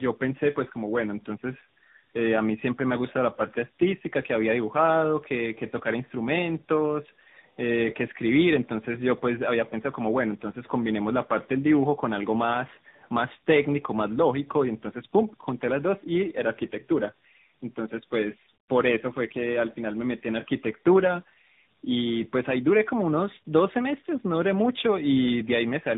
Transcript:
yo pensé pues como, bueno, entonces eh, a mí siempre me ha gustado la parte artística, que había dibujado, que, que tocar instrumentos, eh, que escribir, entonces yo pues había pensado como, bueno, entonces combinemos la parte del dibujo con algo más, más técnico, más lógico, y entonces, ¡pum!, junté las dos y era arquitectura. Entonces pues por eso fue que al final me metí en arquitectura. Y pues ahí duré como unos dos semestres, no duré mucho y de ahí me